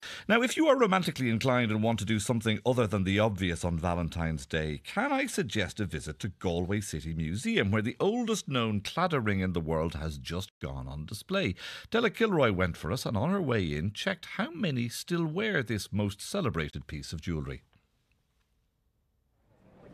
Now, if you are romantically inclined and want to do something other than the obvious on Valentine's Day, can I suggest a visit to Galway City Museum, where the oldest known claddagh ring in the world has just gone on display? Della Kilroy went for us and on her way in checked how many still wear this most celebrated piece of jewellery.